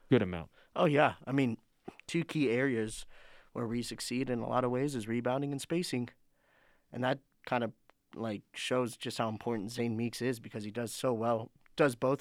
good amount. Oh yeah, I mean, two key areas where we succeed in a lot of ways is rebounding and spacing, and that kind of like shows just how important Zane Meeks is because he does so well, does both